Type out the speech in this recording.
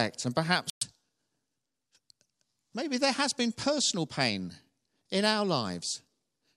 and perhaps maybe there has been personal pain in our lives